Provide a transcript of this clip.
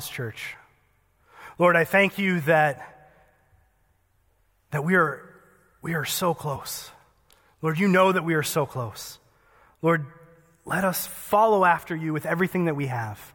Church. Lord, I thank you that, that we, are, we are so close. Lord, you know that we are so close. Lord, let us follow after you with everything that we have.